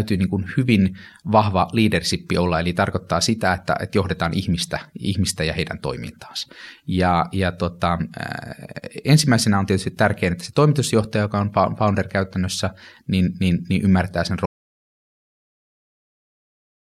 täytyy niin kuin hyvin vahva leadershipi olla, eli tarkoittaa sitä, että, että johdetaan ihmistä, ihmistä ja heidän toimintaansa. Ja, ja tota, äh, ensimmäisenä on tietysti tärkeää, että se toimitusjohtaja, joka on founder käytännössä, niin, niin, niin ymmärtää sen